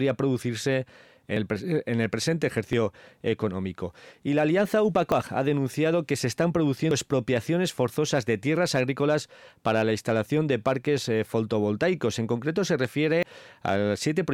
producirse en el, presente ejercicio económico. Y la Alianza UPACOAG ha denunciado que se están produciendo expropiaciones forzosas de tierras agrícolas para la instalación de parques eh, fotovoltaicos. En concreto se refiere a siete